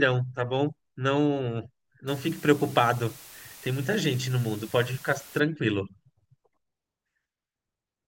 virão, tá bom? Não, não fique preocupado. Tem muita gente no mundo, pode ficar tranquilo,